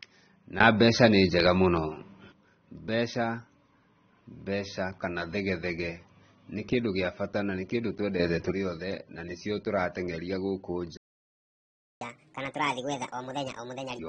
na mbeca nĩ njega mũno, mbeca mbeca kana thege thege nĩ kĩndũ gĩa bata na kĩndũ twendete tũrĩothe na nĩcio tũrateng'eria gũkũ nja kana tũrathiĩ gwetha o mũthenya o mũthenya riũa